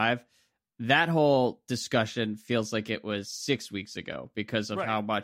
That whole discussion feels like it was six weeks ago because of right. how much